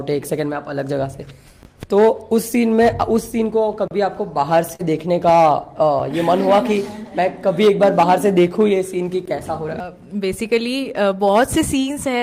out है एक second में आप अलग जगह से तो उस सीन में उस सीन को कभी आपको बाहर से देखने का आ, ये मन हुआ कि मैं कभी एक बार बाहर से देखूँ ये सीन की कैसा हो रहा है बेसिकली बहुत से सीन्स हैं